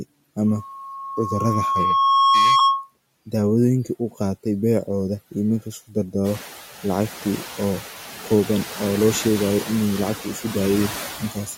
ama cudurada hayo iyo dawadoyinka u qatay becoda iyo marki laisku dardaro lacagti oo koban oo loshegayo ini lacagti uu isku daweye intasi